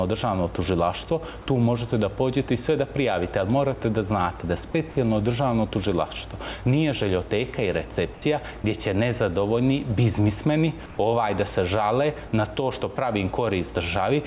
državno tužilaštvo, tu možete da pođete i sve da prijavite, ali morate da znate da specijalno državno tužilaštvo nije željoteka i recepcija gdje će nezadovoljni, bizmismeni, ovaj da se žale na to što pravim korist državi,